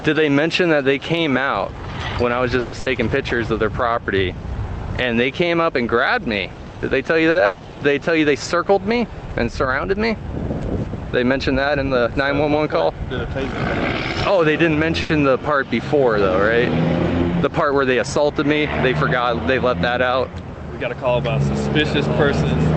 Did they mention that they came out when I was just taking pictures of their property and they came up and grabbed me? Did they tell you that? Did they tell you they circled me and surrounded me? They mentioned that in the 911 call? Oh, they didn't mention the part before though, right? The part where they assaulted me, they forgot, they left that out. We got a call about a suspicious person being